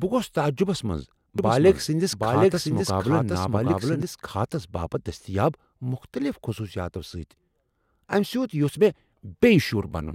گوس تعجبس منٛز بالغ سٕندِس کھاتس مقابلہٕ نابالغ سٕنٛدس کھاتس باپت دستیاب مختلف خصوصیاتو سۭتۍ ۔ امہ سۭتۍ یوژھ مےٚ بییہِ شُر بنُن